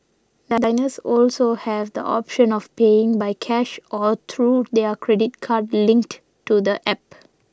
diners also have the option of paying by cash or through their credit card linked to the App